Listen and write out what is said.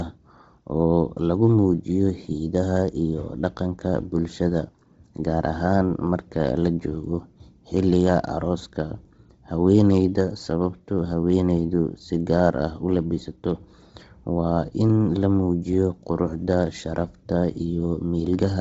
ah oo lagu muujiyo hidaha iyo dhaqanka bulshada, gaar ahaan marka la joogo xilliga arooska haweeneyda. Sababta haweeneydu si gaar ah u labisato waa in la muujiyo quruxda, sharafta, iyo milgaha